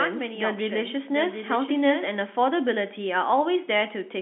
aren't many options the deliciousness healthiness and affordability are always there to